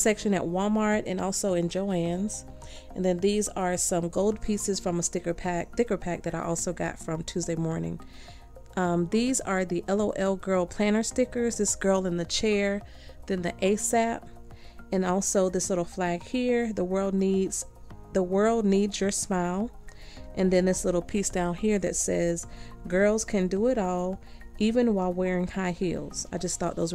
section at Walmart and also in Joann's. And then these are some gold pieces from a sticker pack, thicker pack that I also got from Tuesday morning. Um, these are the LOL Girl planner stickers, this girl in the chair, then the ASAP, and also this little flag here, the world needs the world needs your smile. And then this little piece down here that says girls can do it all even while wearing high heels. I just thought those